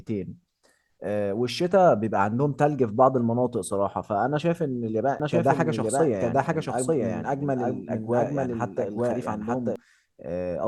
شويتين آه، والشتاء بيبقى عندهم تلج في بعض المناطق صراحة فأنا شايف إن اليابان كده حاجة شخصية يعني من أج- من أجمل الأجواء يعني حتى الخريف عندهم آه،